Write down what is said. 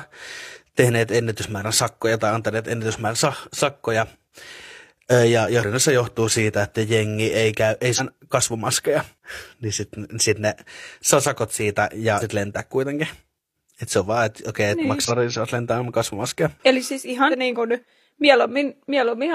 tehneet ennätysmäärän sakkoja tai antaneet ennätysmäärän sa- sakkoja, ja josta suurin osa johtuu siitä, että jengi ei, käy, ei kasvomaskeja. Niin sitten sit ne saa sakot siitä ja sitten lentää kuitenkin. Että se on vaan, että okei, että et niin. maksa dollaria, saa lentää ilman kasvomaskeja. Eli siis ihan, se niin kuin Mieluummin, mieluumminhan